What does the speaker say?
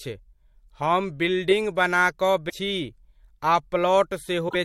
हम बिल्डिङ्ग बना कऽ छी आ प्लॉट सेहो